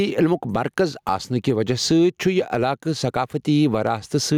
عٔلِمُک مرکَز آسنہٕ کہِ وجہہ سۭتۍ چھُ یہِ علاقہٕ ثَقافتی وَراثَتہِ